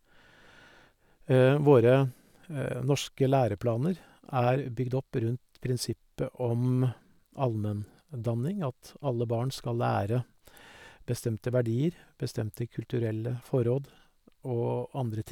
Våre norske læreplaner er bygd opp rundt prinsippet om allmenndanning, at alle barn skal lære bestemte verdier, bestemte kulturelle forråd og andre